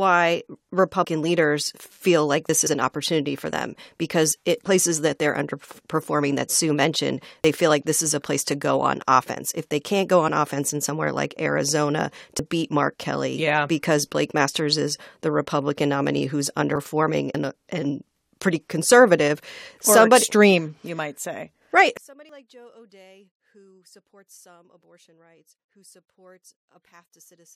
why Republican leaders feel like this is an opportunity for them because it places that they're underperforming that Sue mentioned. They feel like this is a place to go on offense. If they can't go on offense in somewhere like Arizona to beat Mark Kelly, yeah. because Blake Masters is the Republican nominee who's underperforming and and pretty conservative. Or somebody, extreme, you might say. Right. Somebody like Joe O'Dea, who supports some abortion rights, who supports a path to